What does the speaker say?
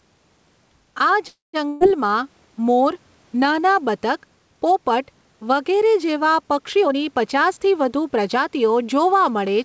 આ જંગલમાં મોર, નાના બતક, પોપટ વગેરે જેવા પક્ષીઓની પચાસથી વધુ પ્રજાતિઓ જોવા મળે